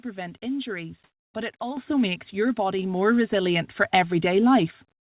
prevent injuries, but it also makes your body more resilient for everyday life,